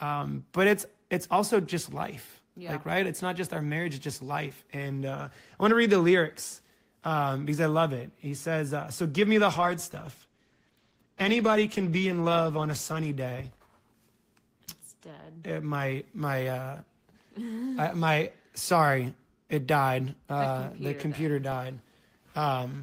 Um, but it's it's also just life, yeah. like right. It's not just our marriage; it's just life. And uh, I want to read the lyrics um, because I love it. He says, uh, "So give me the hard stuff. Anybody can be in love on a sunny day." It's dead. It, uh, my my uh, I, my sorry, it died. The uh, computer, the computer, died. died. Um,